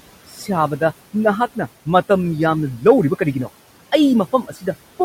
ꯁꯥꯕꯗ ꯅꯍꯥꯛꯅ ꯃꯇꯝ ꯌꯥꯝꯅ ꯂꯧꯔꯤꯕ ꯀꯔꯤꯒꯤꯅꯣ? ꯑꯩ ꯃꯐꯝ ꯑꯁꯤꯗ